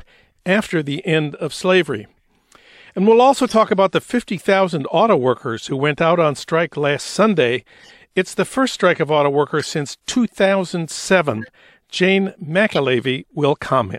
after the end of slavery. And we'll also talk about the 50,000 auto workers who went out on strike last Sunday. It's the first strike of auto workers since 2007. Jane McAlevey will comment.